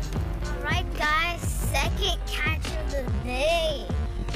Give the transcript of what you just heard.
Alright. Alright guys, second catch of the day.